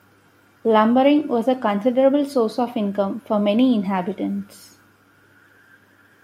Lumbering was a considerable source of income for many inhabitants.